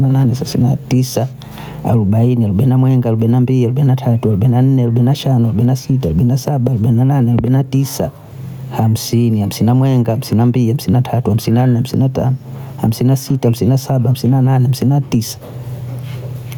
nane sasina tisa arobaini, arubaina mwenga arubaina mbili arubaina tatu arubaina nne arubaina shano arubaina sita arubaina saba arubaina nane arubaina tisa hamsini, hamsina mwenga hamsina mbili hamsina tatu hamsina nne hamsina tano hamsina sita hamsina saba hamsina nane hamsina tisa